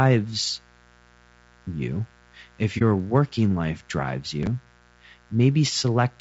drives you, if your working life drives you, maybe selecting